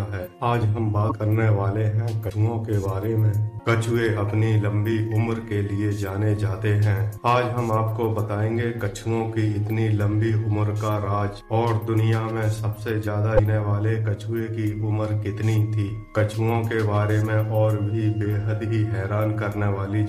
है आज हम बात करने वाले हैं कछुओं के बारे में कछुए अपनी लंबी उम्र के लिए जाने जाते हैं आज हम आपको बताएंगे कछुओं की इतनी लंबी उम्र का राज और दुनिया में सबसे सबसे ज्यादा जीने वाले कछुए की उम्र कितनी थी कछुओं के बारे में और भी बेहद ही हैरान करने वाली